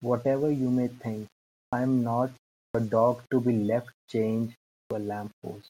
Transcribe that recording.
Whatever you may think I'm not your dog to be left chained to a lamppost.